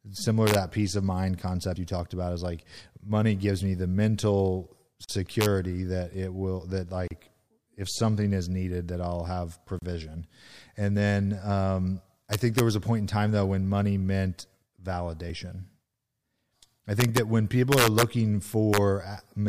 similar to that peace of mind concept you talked about, is like money gives me the mental security that it will that like if something is needed that I'll have provision. And then um, I think there was a point in time though when money meant validation. I think that when people are looking for uh,